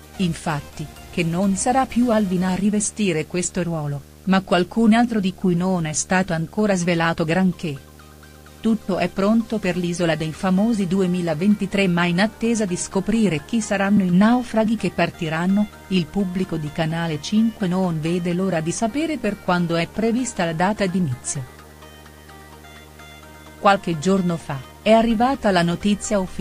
infatti, che non sarà più Alvina a rivestire questo ruolo, ma qualcun altro di cui non è stato ancora svelato granché. Tutto è pronto per l'isola dei famosi 2023 ma in attesa di scoprire chi saranno i naufraghi che partiranno, il pubblico di Canale 5 non vede l'ora di sapere per quando è prevista la data d'inizio. Qualche giorno fa, è arrivata la notizia